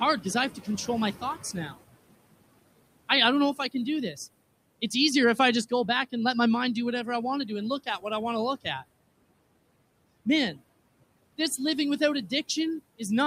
hard because I have to control my thoughts now. I, I don't know if I can do this. It's easier if I just go back and let my mind do whatever I want to do and look at what I want to look at. Man, this living without addiction is not